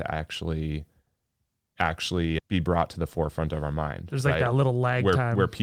to actually actually be brought to the forefront of our mind. There's like that little lag where, time where